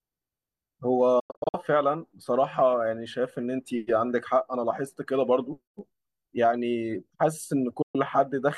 هو اه فعلا بصراحة يعني شايف ان انت عندك حق انا لاحظت كده برضو يعني حاسس ان كل حد داخل